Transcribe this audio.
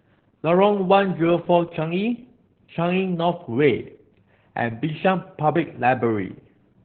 Lorong one zero four Changi Changi North Way and Bishan Public Library